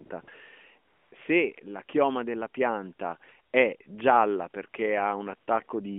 Se la chioma della pianta è gialla perché ha un attacco di